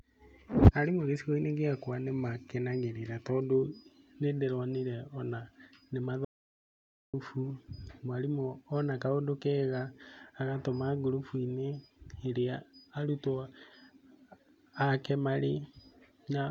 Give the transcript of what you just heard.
Arimũ gĩcigo-inĩ gĩakwa nĩ makenagĩrĩra tondũ nĩ ndĩronire ona nĩ mathomaga ngurubu. Mwarimũ ona kaũndũ kega agatũma ngurubbu-inĩ irĩa arutwo ake marĩ. Na